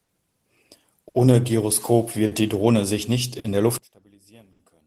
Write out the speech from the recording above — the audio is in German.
Ohne Gyroskop wird die Drohne sich nicht in der Luft stabilisieren können.